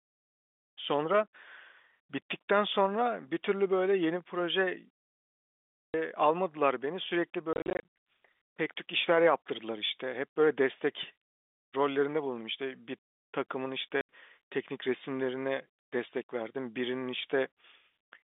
Sonra bittikten sonra bir türlü böyle yeni proje e, almadılar beni. Sürekli böyle tek tük işler yaptırdılar işte. Hep böyle destek rollerinde bulundum. İşte bir takımın işte teknik resimlerine destek verdim. Birinin işte